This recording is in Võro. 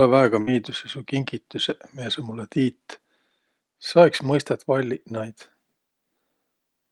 väega miildüseq su kingitüseq, miä sa mullõ tiit. Sa iks mõistat valliq naid.